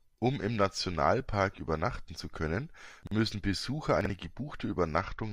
Um im Nationalpark übernachten zu können, müssen Besucher eine gebuchte Übernachtung